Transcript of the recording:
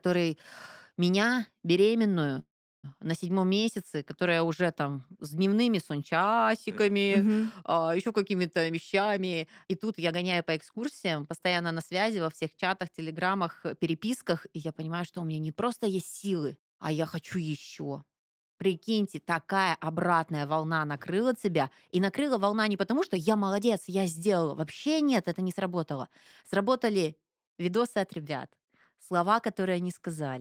который меня, беременную, на седьмом месяце, которая уже там с дневными сончасиками, mm-hmm. А, еще какими-то вещами. И тут я гоняю по экскурсиям, постоянно на связи во всех чатах, телеграмах, переписках, и я понимаю, что у меня не просто есть силы, а я хочу еще. Прикиньте, такая обратная волна накрыла тебя, и накрыла волна не потому, что я молодец, я сделала. Вообще нет, это не сработало. Сработали видосы от ребят, слова, которые они сказали.